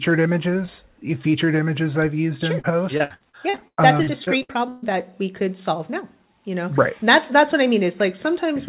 images featured images i've used sure. in post yeah yeah that's um, a discrete it, problem that we could solve now you know right and that's that's what i mean it's like sometimes